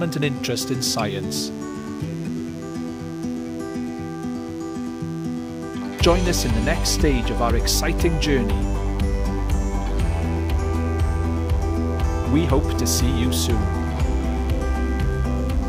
and interest in science. Join us in the next stage of our exciting journey. We hope to see you soon.